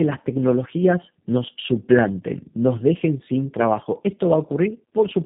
las tecnologías nos suplanten, nos dejen sin trabajo. ¿Esto va a ocurrir? Por